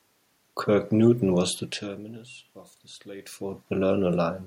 Kirknewton was the terminus of the Slateford-Balerno line.